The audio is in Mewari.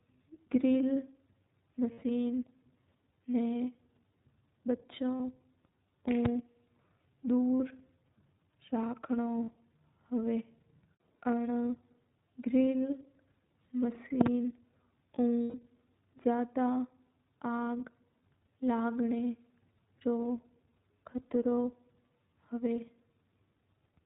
Grill machine ना बचाव during राखा नो हवा एना ग्रिल मसीन नु जायदा आग लाग ना रो केटरो हवा।